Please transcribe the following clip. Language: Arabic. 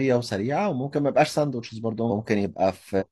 وسريعة وممكن ما يبقاش ساندوتشز برضه ممكن يبقى في